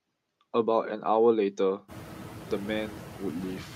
about an hour later the men would leave